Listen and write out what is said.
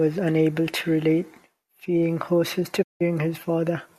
was unable to relate fearing horses to fearing his father.